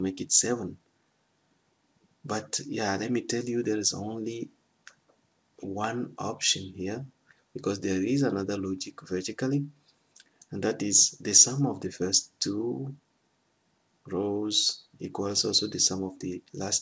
make it 7 but yeah let me tell you there is only one option here because there is another logic vertically and that is the sum of the first two rows equals also the sum of the last